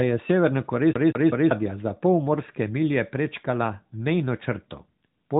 je severnokorejska ladja za pol morske milje prečkala mejno črto,